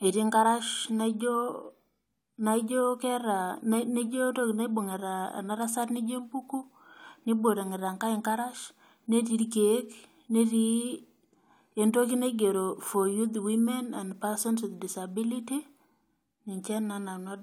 nibungita enkae nkarash netii irkeik netii entoki naigero person with disability ninche naa nanu